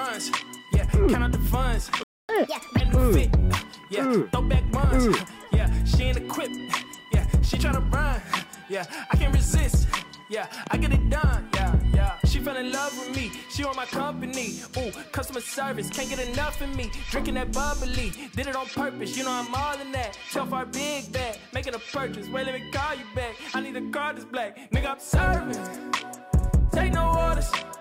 runs. Yeah, count out the funds. Yeah, brand new fit. Yeah, throw back buns. Yeah, she ain't equipped. Yeah, she tryna run. Yeah, I can not resist. Yeah, I get it done. Yeah fell in love with me, she on my company. Ooh, customer service, can't get enough of me. Drinking that bubbly, did it on purpose, you know I'm all in that. Tough our big bag, making a purchase. Wait, let me call you back. I need a card that's black. Nigga, I'm serving. Take no orders,